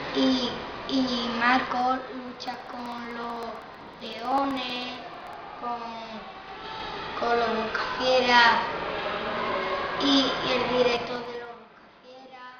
y, Marco lucha con los leones, con, los bocafieras y